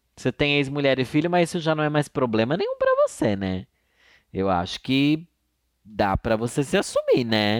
você tem ex-mulher e filho, mas isso já não é mais problema nenhum para você, né? Eu acho que dá para você se assumir, né?